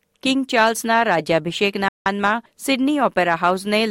king ચાર્લ્સના રાજ્યાભિષેકના માનમાં સિડની ઓપેરા હાઉસને